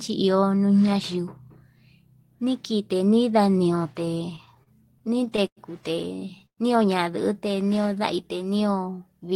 iho, nuu na yuu nikite ninda niote nitekute niu nañute ñiuu, ño'o ndaite ño'o